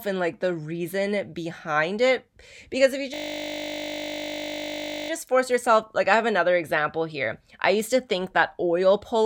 in like the reason behind it because if you just force yourself like i have another example here i used to think that oil